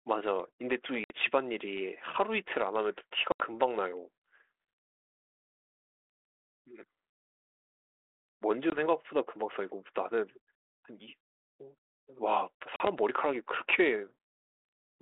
맞아. 근데 또 이게 집안일이 하루 이틀 안 하면 또 티가 금방 나요. 음. 먼지도 생각보다 금방 쌓이고 나는 한 이, 와, 사람 머리카락이 그렇게